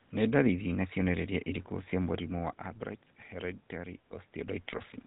Nĩ ndariri na cionereria irĩkũ cia mũrimũ wa Albright's hereditary osteodystrophy?